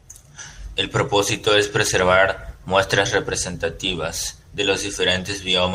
El propósito es preservar muestras representativas de los diferentes biomas